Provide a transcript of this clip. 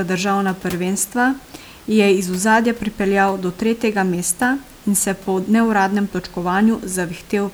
državna prvenstva, je iz ozadja pripeljal do tretjega mesta in se po neuradnem točkovanju zavihtel